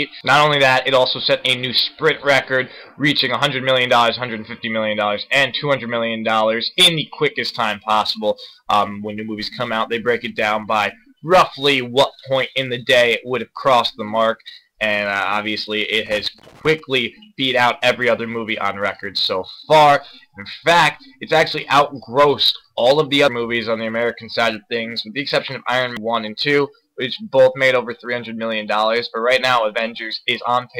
Not only that, it also set a new sprint record, reaching $100 million, $150 million, and $200 million in the quickest time possible. Um, when new movies come out, they break it down by roughly what point in the day it would have crossed the mark and uh, obviously it has quickly beat out every other movie on record so far. In fact, it's actually outgrossed all of the other movies on the American side of things, with the exception of Iron 1 and 2, which both made over $300 million. But right now, Avengers is on